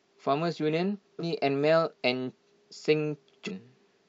Farmers Union Perllini and Mel and Seng Choon